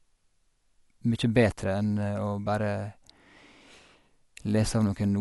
mye bedre enn å bare lese av noen